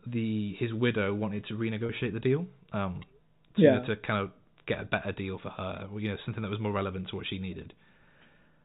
the his widow wanted to renegotiate the deal um, to, yeah. to kind of get a better deal for her, you know, something that was more relevant to what she needed.